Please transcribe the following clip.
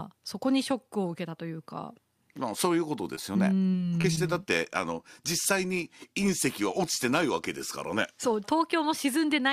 そこにショックを受けたというか。まあ、そういうことですよね。決してだってあの実際に隕石は落ちてないわけですからね。そう東京も沈んでな